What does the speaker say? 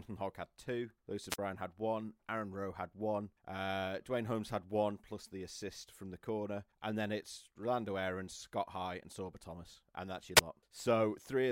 Hogg had two, Lewis O'Brien had one, Aaron Rowe had one, uh, Duane Holmes had one, plus the assist from the corner, and then it's Rolando Aaron, Scott High, and Sorba Thomas, and that's your lot. So three of